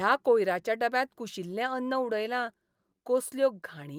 ह्या कोयऱ्याच्या डब्यांत कुशिल्लें अन्न उडयलां. कसल्यो घाणी